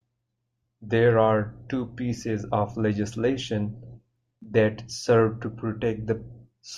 There are two pieces of legislation that serve to protect the